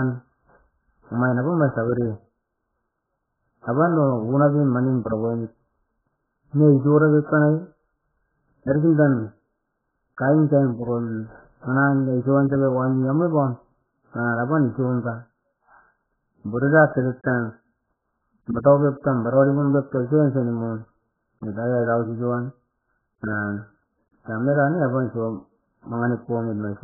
omain a pum ai sabiri, apaindo mukunat pim manin pura poimit. Nois ewara pep tanai eresin tan kain kem puroim iin, manan isouan sebe kuami amui pan. Nanga era pan isoun dan, boritat erit tan matau pep tan barorimuim bep toi sian soi nimun, edai ai dai ausi si wan manan, eram era ne avai isoam. Mangi nip poimit nois